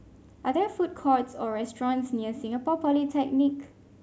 are there food courts or restaurants near Singapore Polytechnic